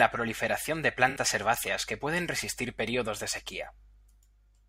la proliferación de plantas herbáceas que pueden resistir períodos de sequía.